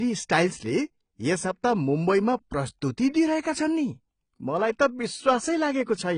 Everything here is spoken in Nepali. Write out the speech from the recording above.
स्टाइल्सले यस हप्ता मुम्बईमा प्रस्तुति दिइरहेका छन् नि। मलाई त विश्वासै लागेको छैन।